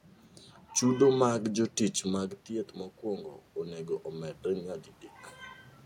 Chudo mag jotich mag thieth mokwongo onego omedre nyadidek.